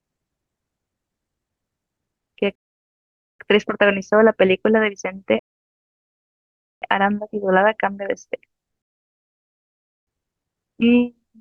qué actriz protagonizó la película de Vicente Aranda titulada Cambio de Ser. Y